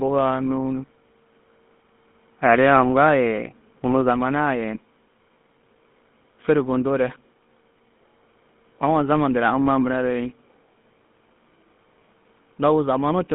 a unnu yaliya uŋga- a ye unnu zaman a ye fêrig hunduure uŋgo zaman dir amma mura re dagoo zamanuu